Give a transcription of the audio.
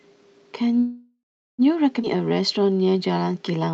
can you recommend me a restaurant near Jalan Kilang